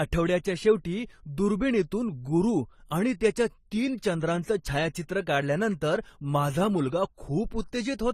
आठवड्याच्या शेवटी दुर्बिणीतून गुरू आणि त्याच्या तीन चंद्रांचं छायाचित्र काढल्यानंतर माझा मुलगा खूप उत्तेजित